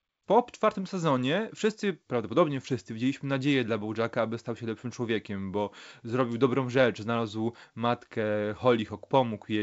po czwartym sezonie wszyscy, prawdopodobnie wszyscy, widzieliśmy nadzieję dla Bojacka, aby stał się lepszym człowiekiem, bo zrobił dobrą rzecz, znalazł matkę Holly Hock, pomógł jej